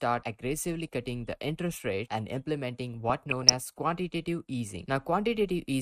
start aggressively cutting the interest rate and implementing what known as quantitative easing. Now, quantitative